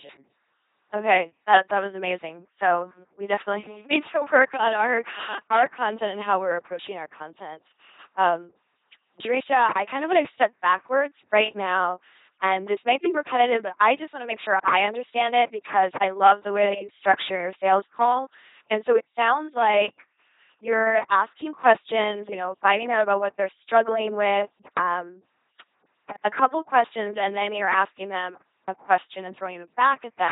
Okay, that that was amazing. So we definitely need to work on our our content and how we're approaching our content. Um, Jereshia, I kind of want to step backwards right now and this might be repetitive, but I just want to make sure I understand it because I love the way that you structure your sales call. And so it sounds like you're asking questions, you know, finding out about what they're struggling with, um, a couple questions, and then you're asking them a question and throwing it back at